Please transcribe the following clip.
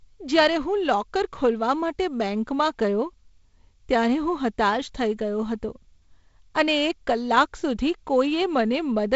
જ્યારે હું લોકર ખોલવા માટે બેંકમાં ગયો ત્યારે હું હતાશ થઈ ગયો હતો અને એક કલાક સુધી કોઈએ મને મદદ